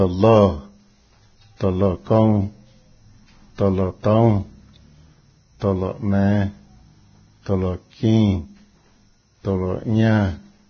tóå loè. tóå loè kounã, tóå loè toúnâ, tóå loè nenå, tóå loè çínã, tóå loè ñánã,